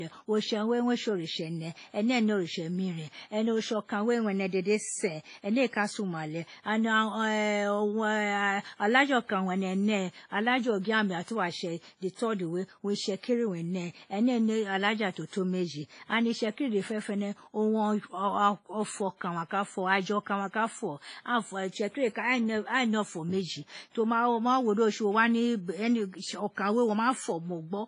oritse owun re tse oritse ẹnẹ ẹnẹ éé ne oritse miren ẹnẹ oritse ọkan we ownn ẹnẹ dede sẹn, ene éé ka sen umalẹ olaja ọkan owun ẹnẹ nẹẹ, olaja ogamẹ. Atuwatse the third ww owun itsekiri nẹ ẹnẹ éé nẹ alaja to to meji, and itsekiri dede fẹnẹfẹnẹ o owun ǫkan owun a ka fo aja ọkan wa ka gọ a fọ itsekiri éé nẹ ọfọ meji to ma wu ọkan we wo ma fǫ mọ gno,